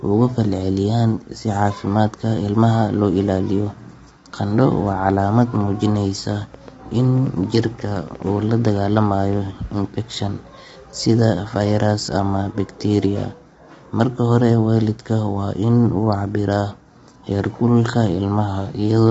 uga falceliyaan si caafimaadka ilmaha loo ilaaliyo. Qandho waa calaamad muujinaysa in jirka uu la dagaallamayo infekshan, sida fayras ama bakteeriya. Marka hore, waalidku waa in uu cabbiraa heerkulka ilmaha iyadoo